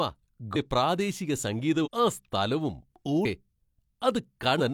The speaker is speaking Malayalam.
പ്രാദേശിക സംഗീതവും ആ സ്ഥലവും അത് കണ്ട് തന്നെ